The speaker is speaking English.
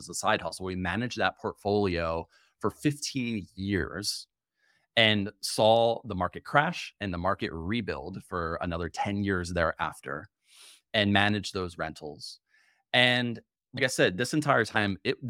as a side hustle. We managed that portfolio for 15 years and saw the market crash and the market rebuild for another 10 years thereafter and managed those rentals and like I said, this entire time, it,